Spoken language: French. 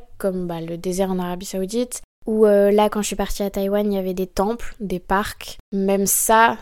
comme bah, le désert en Arabie Saoudite, ou euh, là quand je suis partie à Taïwan, il y avait des temples, des parcs. Même ça,